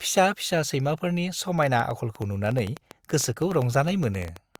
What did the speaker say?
फिसा-फिसा सैमाफोरनि समायना आखलखौ नुनानै गोसोखौ रंजानाय मोनो।